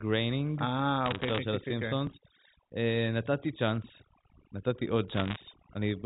גריינינג, אה, אוקיי, אוקיי, יוצר של אוקיי, אוקיי. הסימפסונס. Uh, נתתי צ'אנס, נתתי עוד צ'אנס, אני